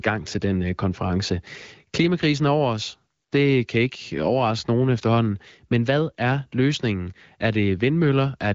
gang til den øh, konference. Klimakrisen er over os. Det kan ikke overraske nogen efterhånden. Men hvad er løsningen? Er det vindmøller? Er